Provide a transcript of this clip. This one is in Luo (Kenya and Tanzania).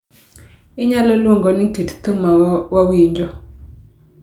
Inyalo luongo ni kit thum ma wawinjo